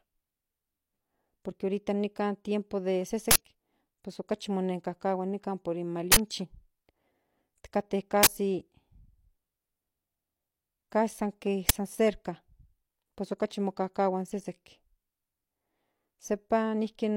por que nikan tiempo se sesek pues okachi monenkajkahua nikan por in malincha kate kasi kasi san cerca tos okachi mokajkahua in sesek sepan nijki